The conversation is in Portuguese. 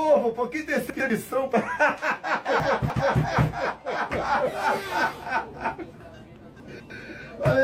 novo, pô, que decepção. valeu,